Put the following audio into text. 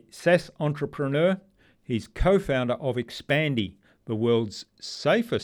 SaaS entrepreneur. He's co founder of Expandi, the world's safest